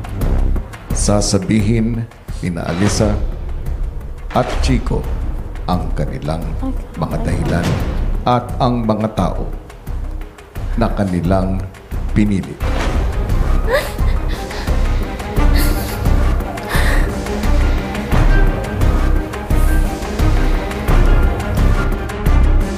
Sasabihin ina Alisa at Chico ang kanilang mga dahilan at ang mga tao na kanilang pinili.